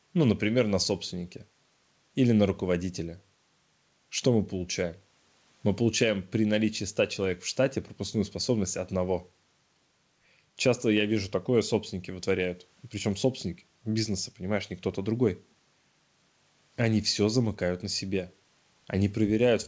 ну, например, на собственнике или на руководителе, что мы получаем? Мы получаем при наличии 100 человек в штате пропускную способность одного. Часто я вижу такое, собственники вытворяют. Причем собственник бизнеса, понимаешь, не кто-то другой. Они все замыкают на себе. Они проверяют